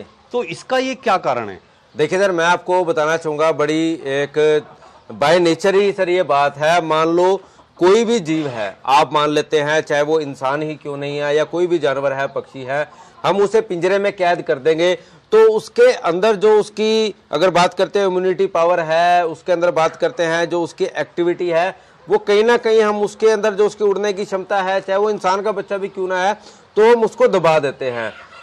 तो इसका ये क्या कारण है देखिए सर मैं आपको बताना चाहूँगा बड़ी एक बाय नेचर ही सर ये बात है मान लो कोई भी जीव है आप मान लेते हैं चाहे वो इंसान ही क्यों नहीं है या कोई भी जानवर है पक्षी है हम उसे पिंजरे में कैद कर देंगे तो उसके अंदर जो उसकी अगर बात करते हैं इम्यूनिटी पावर है उसके अंदर बात करते हैं जो उसकी एक्टिविटी है वो कहीं ना कहीं हम उसके अंदर जो उसकी उड़ने की क्षमता है चाहे वो इंसान का बच्चा भी क्यों ना है तो हम उसको दबा देते हैं